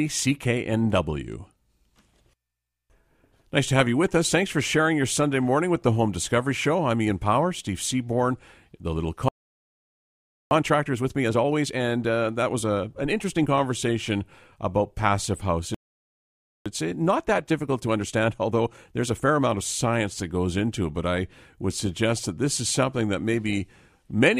CKNW. Nice to have you with us. Thanks for sharing your Sunday morning with the Home Discovery Show. I'm Ian Power. Steve Seaborn, the little contractor, is with me as always. And uh, that was a, an interesting conversation about passive house. It's uh, not that difficult to understand, although there's a fair amount of science that goes into it. But I would suggest that this is something that maybe many